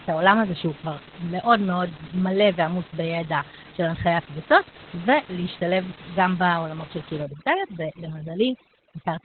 את העולם הזה שהוא כבר מאוד מאוד מלא ועמוס בידע של הנחיית קבוצות, ולהשתלב גם בעולמות של קהילות דיגיטליות, ולמזלי הכרתי